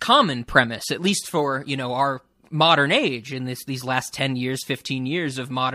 common premise, at least for you know our modern age in this these last 10 years 15 years of modern